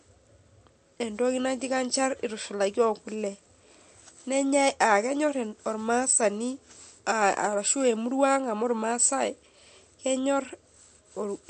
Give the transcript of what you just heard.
entoki naji kanchal itushulaki okule nenyae nenyor ormasaani ashu emurua aang amu irmaasai kenyor